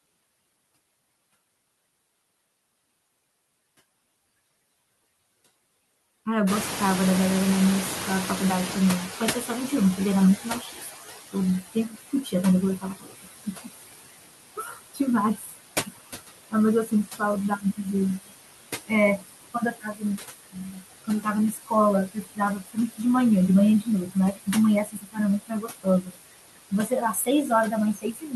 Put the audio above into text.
Ah, eu gostava da galera na minha esca- faculdade também, com exceção de um, que ele era muito machista. Eu sempre discutia quando eu conversava com ele. Demais. Ah, mas eu sinto saudade dele. É, quando eu tava, na- quando eu tava na escola, que eu estudava principalmente de manhã, de manhã e de noite, mas eu acho que de manhã a sensação era muito mais gostosa. Você lá, seis horas da manhã, seis e